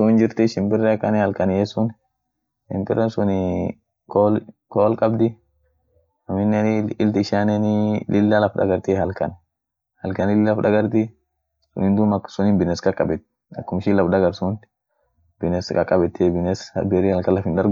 sun hinjirti shimpire akan halkan yet sun shimpire sunii kool-kool kabdi amineni ilt ishianenii lilla laf dagartiey halkan, halkan lilla laf dagarti sunin duum akumsunin biness kakabet, akum ishin laf dagart suunt biness kakabetiey bines birri halkan laf hindargu